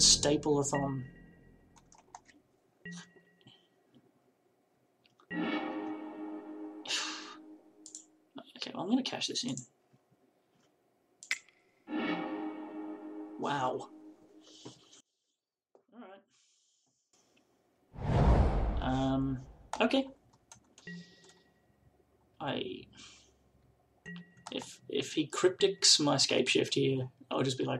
staple-a-thon I'm going to cash this in. Wow. All right. Um, okay. I... If, if he cryptics my escape shift here, I'll just be like...